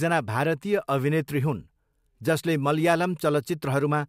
एकजना भारतीय अभिनेत्री हुन् जसले मलयालम चलचित्रहरूमा